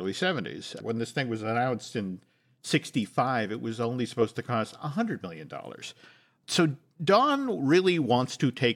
early 70s. When this thing was announced in 65, it was only supposed to cost $100 million. So Don really wants to take